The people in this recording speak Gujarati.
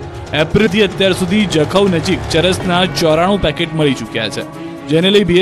એપ્રિલથી અત્યાર સુધી જખૌ નજીક ચરસના ચોરાણું પેકેટ મળી ચૂક્યા છે જેને લઈ